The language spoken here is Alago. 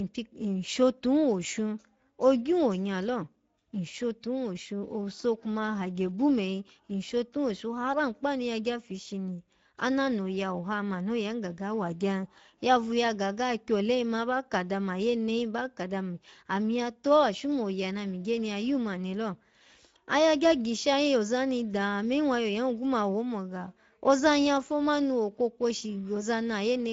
npi nshotu hin oshu, ogyun onya lo, nshotun oshu owuso kuma hagye bumeyi, nshotun oshu hara mi kpanu yagya fishi ni ana yawu ha me ano ya hin gaga wagya ya vu ya gaga kyole hin ma aba ka dami, ayene hin ba ka dami, ami ya tawashn moya nami gye ni ya yun mani lo ayagya gishayi ozani dame hin nwwa yoyan ogwu mawo omo ga, ozani nyya fo mani wokwokwoshi goza ni ayene